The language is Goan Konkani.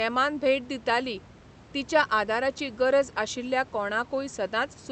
नेमान भेट दिताली, तिच्या आदाराची गरज आशिल्ल्या कोणाकूय सदांच